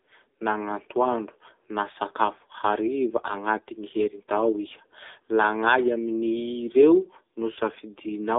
amin'ny isanandro, ohatsy ny maray, na atoandro, na hariva, agnatin'ny heritao. La gn'aia gn'aminy gny hofilinao